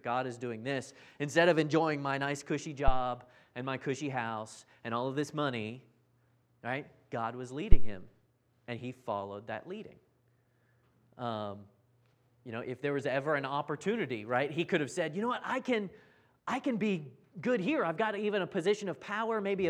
God is doing this. Instead of enjoying my nice, cushy job and my cushy house and all of this money, right? God was leading him, and he followed that leading. Um, you know, if there was ever an opportunity, right? He could have said, you know what, I can, I can be good here. I've got even a position of power, maybe